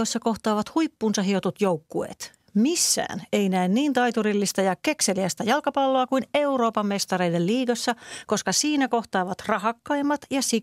joissa kohtaavat huippunsa hiotut joukkueet. Missään ei näe niin taiturillista ja kekseliästä jalkapalloa kuin Euroopan mestareiden liigassa, koska siinä kohtaavat rahakkaimmat ja